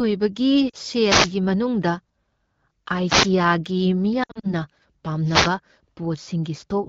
ꯂꯣꯏꯕꯒꯤ ꯁꯦꯜꯒꯤ ꯃꯅꯨꯡꯗ ꯑꯥꯏꯀꯤꯌꯥꯒꯤ ꯃꯤꯌꯥꯝꯅ ꯄꯥꯝꯅꯕ ꯄꯣꯠꯁꯤꯡꯒꯤ ꯁ꯭ꯇꯣꯛ